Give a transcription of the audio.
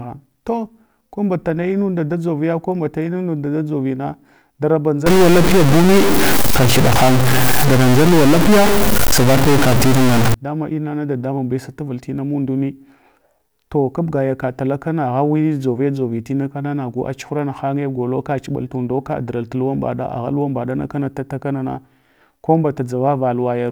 gahang. To ko mbata ne inunda da dʒovya ko mbata inunda da dʒovina dara ba nʒa luwo lapiybuni, kahuɗahang, dara nʒaluwa lapiya zavakegh yakaɗ tia ngane, dama inang daɗamunbe sa tabul tina munduni. To kabka yakad tala kana, ghawi wi nʒave ndʒove tina kamana nagu achuhura nahanye golo ka duɓal tudo, ka dural luluwambada, agha luwambaɗakanu tatana, ko mbata nʒava va luwa